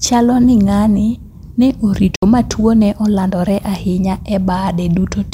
chalo ni ng'ani ne orito ma tuone olandore ahinya e bade duto